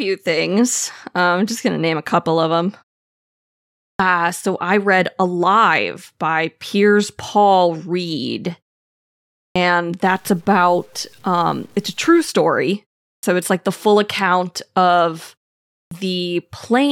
few things. Uh, I'm just going to name a couple of them. Uh, so I read Alive by Piers Paul Read. And that's about, um, it's a true story. So it's like the full account of the plane